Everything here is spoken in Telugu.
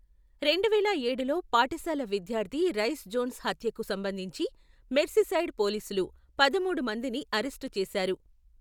రెండువేల ఏడులో పాఠశాల విద్యార్థి రైస్ జోన్స్ హత్యకు సంబంధించి మెర్సీసైడ్ పోలీసులు పదమూడు మందిని అరెస్టు చేశారు.